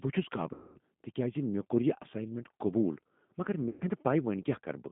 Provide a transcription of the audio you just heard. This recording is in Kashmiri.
بہٕ چھس گابران تکیاز مےٚ کوٚر یہ اساینمنٛٹ قبول مگر مےٚ چھنہٕ پیی وۄنۍ کیٛاہ کرٕ بہٕ۔